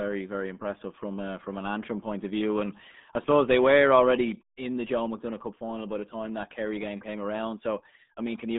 very, very impressive from a, uh, from an Antrim point of view. And I suppose they were already in the Joe McDonagh Cup final by the time that Kerry game came around. So I mean, can